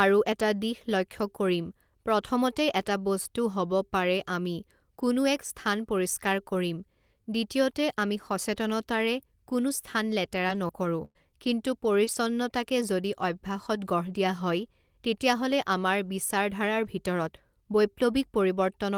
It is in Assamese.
আৰু এটা দিশ লক্ষ্য কৰিম প্ৰথমতে এটা বস্তু হ'ব পাৰে আমি কোনো এক স্থান পৰিষ্কাৰ কৰিম, দ্বিতীয়তে, আমি সচেতনতাৰে কোনো স্থান লেতেৰা নকৰোঁ, কিন্তু পৰিচ্ছন্নতাকে যদি অভ্যাসত গঢ় দিয়া হয়, তেতিয়াহ'লে আমাৰ বিচাৰধাৰাৰ ভিতৰত বৈপ্লৱিক পৰিৱৰ্তনৰ